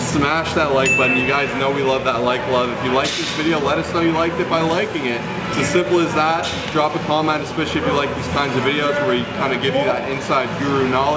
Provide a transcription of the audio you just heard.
smash that like button. You guys know we love that like love. If you like this video, let us know you liked it by liking it. It's as simple as that. Drop a comment, especially if you like these kinds of videos where we kind of give you that inside guru knowledge